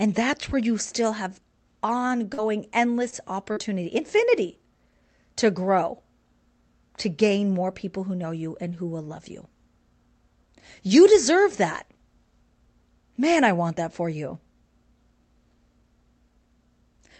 And that's where you still have ongoing, endless opportunity, infinity to grow, to gain more people who know you and who will love you. You deserve that. Man, I want that for you.